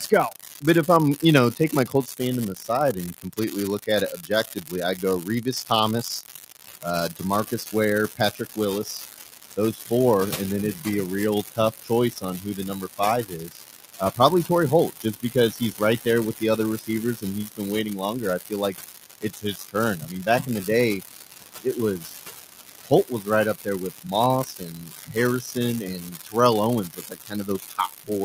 go. But if I'm, you know, take my Colts fandom aside and completely look at it objectively, I go Revis Thomas, uh, Demarcus Ware, Patrick Willis, those four, and then it'd be a real tough choice on who the number five is. Uh, probably Torrey Holt, just because he's right there with the other receivers and he's been waiting longer. I feel like it's his turn. I mean, back in the day, it was Holt was right up there with Moss and Harrison and Terrell Owens. It's like kind of those top four